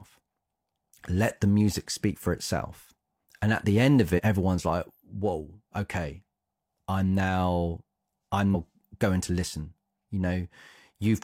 let the music speak for itself. And at the end of everyone's like, whoa, okay, I'm now, I'm now going to listen. You know, you've